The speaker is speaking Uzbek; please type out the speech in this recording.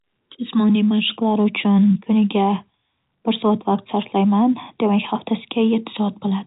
Jismoniy mashqlar uchun kuniga bir soat vaqt sarflayman. Demak haftasiga yetti soat bo'ladi.